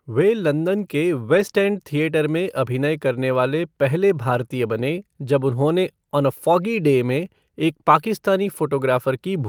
वे London के West End theatre में अभिनय करने वाले पहले भारतीय बने, जब उन्होंने 'ऑन ए फ़ॉगी डे' में एक पाकिस्तानी फ़ोटोग्राफर की